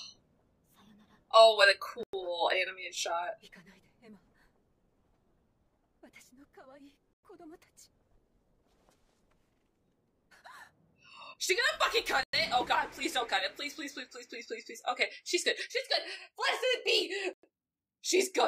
She gonna fucking cut it? Oh god, please don't cut it. Please, please, please, please, please, please, please. Okay, she's good. She's good. Blessed be! She's good.